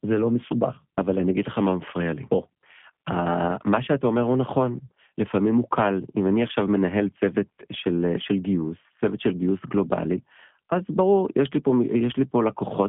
זה לא מסובך. אבל אני אגיד לך מה מפריע לי. או. Uh, מה שאתה אומר הוא נכון, לפעמים הוא קל. אם אני עכשיו מנהל צוות של, של גיוס, צוות של גיוס גלובלי, אז ברור, יש לי פה, יש לי פה לקוחות,